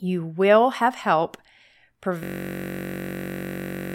You will have help preventing